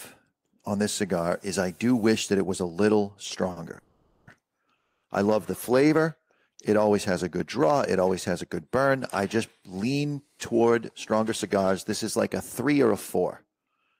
on this cigar is I do wish that it was a little stronger. I love the flavor. It always has a good draw. It always has a good burn. I just lean toward stronger cigars. This is like a three or a four.